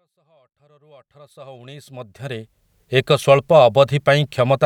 ଅଠରଶହଅଠର ରୁ ଅଠରଶହଉଣେଇଶ ମଧ୍ୟରେ ଏକ ସ୍ୱଳ୍ପ ଅବଧି ପାଇଁ କ୍ଷମତା